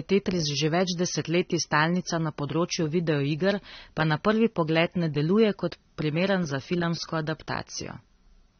je Tetris že več desetletji stalnica na področju videoiger, pa na prvi pogled ne deluje kot primeren za filmsko adaptacijo.